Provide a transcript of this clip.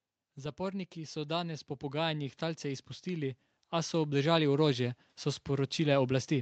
Zaporniki so danes po pogajanjih talce izpustili, a so obdržali orožje, so sporočile oblasti.